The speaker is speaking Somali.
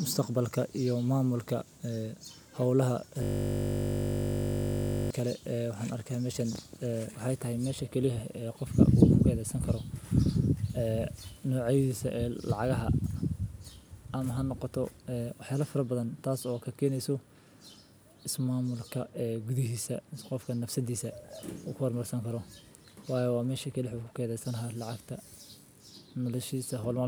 mustaqbalka iyo maamulka hawlaha kale waxaan arki meesha waxay tahay meesha keliya ah ee qofka guurku keena karo nuucy'disa lacag aha. Anahan noqoto xiraf badan taas oo ka keenaysa ismaamulka gudihiisa. Qofka nafsadiisa ugu horumarsan karo. Waayo waa meesho keli xukuum keedaysan lacagta. Nala sheysna